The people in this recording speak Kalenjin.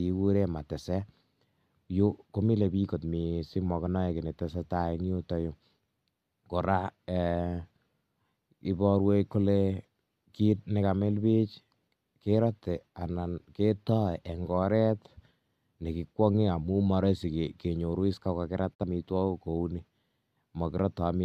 ibarwech kole makirate